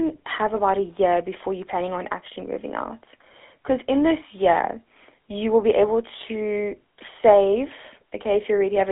and have about a year before you're planning on actually moving out. Because in this year, you will be able to save, okay, if you already have a